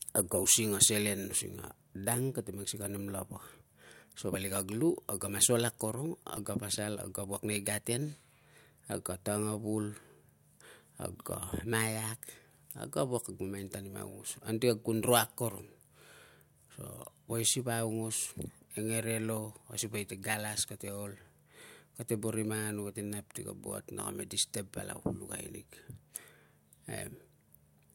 Kag ka using a selen using a dang kate mang sikei a nem lava. So vali lu, kag ka mas ol akorong, kag ka pasal, kag ka ol nei gaten, kag ka tanga vul, kag ka maiak, kag ka wuak ni mamain ta nem aungos anti kag kun ro akorong. So, poi siva aungos e ngerelo a siva i te galas kate ol, ate boro i manganu kate nap ti ka buat na kame disturb palau pulukai nig.